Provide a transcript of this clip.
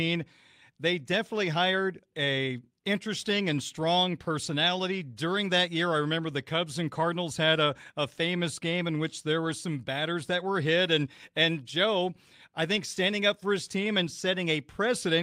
they definitely hired a interesting and strong personality. During that year, I remember the Cubs and Cardinals had a, a famous game in which there were some batters that were hit. And, and Joe, I think, standing up for his team and setting a precedent